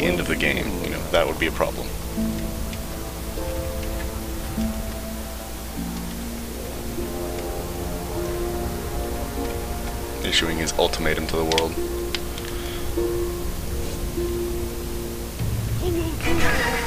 end of the game, you know, that would be a problem. issuing his ultimatum to the world.